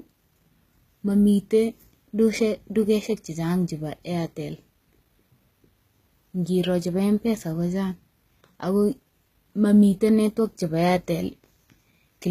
momitei doshe dukeshek chechang chebo Airtel. Ngiro chebo Mpesa ko chang, ago mamite network chebo Airtel kila